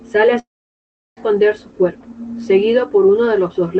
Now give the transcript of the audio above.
sale a esconder su cuerpo, seguido por uno de los dos